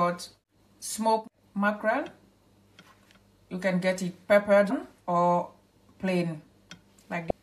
got smoked mackerel you can get it peppered one or plain like